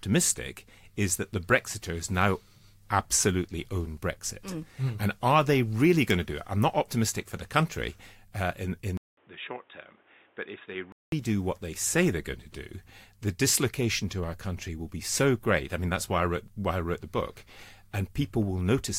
optimistic is that the Brexiters now absolutely own Brexit. Mm. Mm. And are they really going to do it? I'm not optimistic for the country. Uh, in in the, the short term, but if they really do what they say they're going to do, the dislocation to our country will be so great. I mean, that's why I wrote why I wrote the book, and people will notice